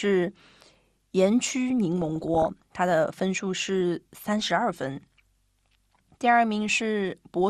是盐区柠檬锅，它的分数是三十二分；第二名是博